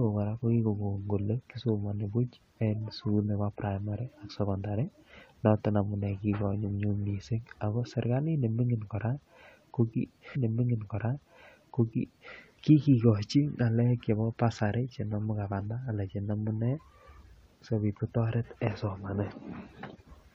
kora kokikokon kole kisomani buch en primary, secondary kora ko kikonyum nyum kikikochi ng'alek chebo bursary kasari chenamu gavana sikotaret en somanet